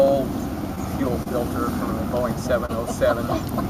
old fuel filter from a Boeing 707.